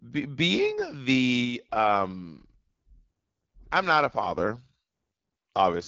Be- being the um, I'm not a father. Obviously,